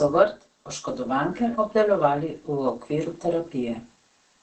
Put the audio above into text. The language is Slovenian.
so vrt oškodovanke obdelovali v okviru terapije.